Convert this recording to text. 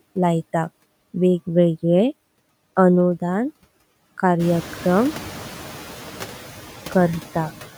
लयता वेग वेगळे अनुदान कार्यक्रम करता।